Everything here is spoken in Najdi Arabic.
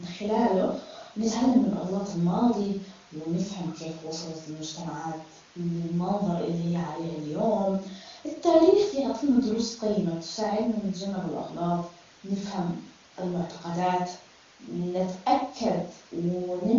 خلاله نتعلم من أغلاط الماضي, ونفهم كيف وصلت المجتمعات للمنظر اللي هي عليه اليوم, التاريخ يعطينا دروس قيمة, تساعدنا نتجنب الأغلاط, نفهم المعتقدات, نتأكد ونمشي